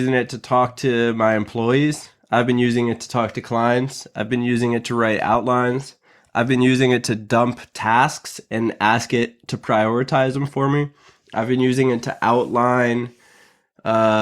it to talk to my employees. I've been using it to talk to clients. I've been using it to write outlines. I've been using it to dump tasks and ask it to prioritize them for me. I've been using it to outline um,